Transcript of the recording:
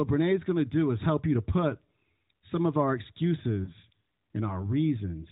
what Brene's going to do is help you to put some of our excuses and our reasons